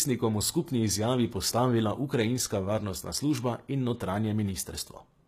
protestnikom v skupni izjavi postavila ukrajinska varnostna služba in notranje ministrstvo.